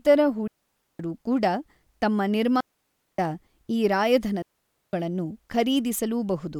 ಇತರ ಹೂಡಿಕೆದಾರರು ಕೂಡಾ ತಮ್ಮ ನಿರ್ಮಾತೃಗಳಿಂದ ಈ ರಾಯಧನದ ಹಕ್ಕುಗಳನ್ನು ಖರೀದಿಸಲೂಬಹುದು.